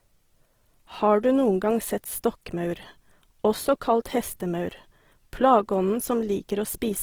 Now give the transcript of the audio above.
Har du noen gang sett stokkmaur, også kalt hestemaur, plageånden som liker å spise